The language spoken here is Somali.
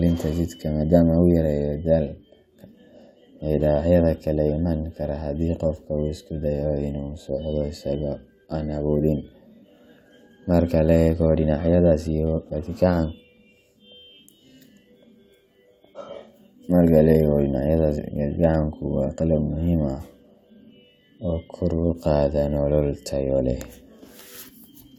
ilaalinta jidhka, maadaama uu yareeyo daalka iyo dhaawacyada kale ee iman kara haddii qofka uu isku dayo inuu socdo isagoo aan awoodin. Marka la eego dhinacyadaas, gaadhi-gacanku waa qalab muhiim ah oo kor u qaada nolol tayo leh.